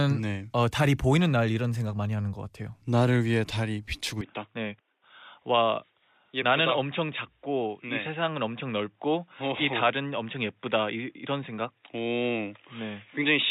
네. 어, 달이 보이는 날 이런 생각 많이 하는 것 같아요. 나를 위해 달이 비추고 있다. 네. 와 예쁘다. 나는 엄청 작고 네. 이 세상은 엄청 넓고 오호. 이 달은 엄청 예쁘다 이, 런 생각. 오. 네. 굉장히